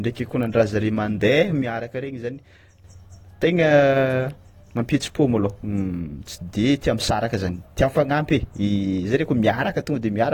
ndraiky kôa nandraha zare mandeha miaraka regny zany tegna mampihetsi-po malôha tsy de tia misaraka zany tia mifagnampy e, i zareo koa miaraka tonga de